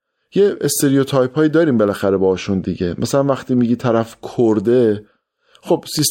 یه استریوتایپ هایی داریم بالاخره باشون دیگه مثلا وقتی میگی طرف کرده خب سیستم